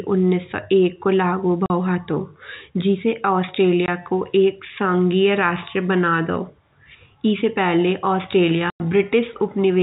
उन्नीस सौ एक को लागू भो हतो। जिसे ऑस्ट्रेलिया को एक संघीय राष्ट्र बना दओ। इसे पहिले ऑस्ट्रेलिया ब्रिटिश उपनिवेशन